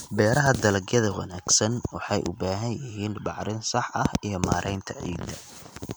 Beeraha Dalagyada wanaagsan waxay u baahan yihiin bacrin sax ah iyo maaraynta ciidda.